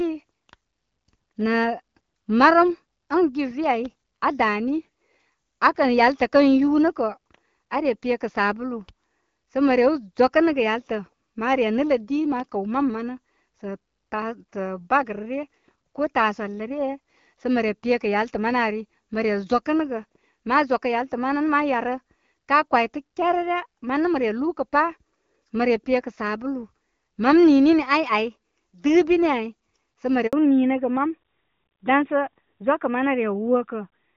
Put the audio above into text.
nə marəm ən gire ai aa dani. aa kə yaltəl kən yūū nə kə', aa re pe kə' sabulu sə mə rew zokənə gə yaltə'. Ma re nɨlə dii ma kəw mam anə səl baf rə ryə ko tasuwal rə ryə, sə mə re pekə kə yaltə ma nə ari mə re zo kə nəgi. Ma zokə yaltə manə ma yarə ka kwtə kyarere. Man nə' mə re luu pa mə re pe kə sabulu mam ninini ay ai, dɨ bini ai sturn mə rew ninəgə mam, dansə ziwakə manə re wokə'.